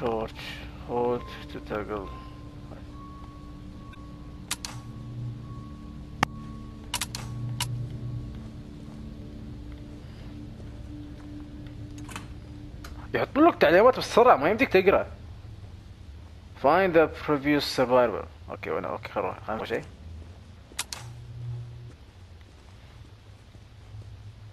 torch. Hold to toggle. يحطون لك تعليمات بالسرعة ما يمديك تقرا Find the previous survivor. Okay, well, okay, خلاص خلينا اول شيء.